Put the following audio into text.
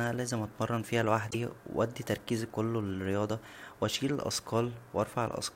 انا لازم اتمرن فيها لوحدى و ادى تركيزى كله للرياضه و اشيل اثقال وارفع الاثقال